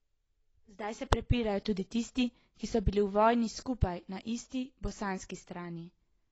Zdaj se prepirajo tudi tisti, ki so bili v vojni skupaj, na isti, bosanski strani.